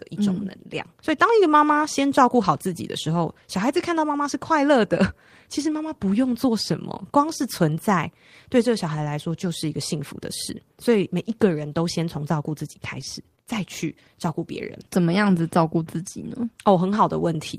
一种能量，所以当一个妈妈先照顾好自己的时候，小孩子看到妈妈是快乐的。其实妈妈不用做什么，光是存在对这个小孩来说就是一个幸福的事。所以每一个人都先从照顾自己开始，再去照顾别人。怎么样子照顾自己呢？哦，很好的问题。